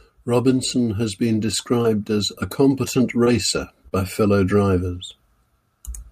Robinson has been described as "a competent racer" by fellow drivers.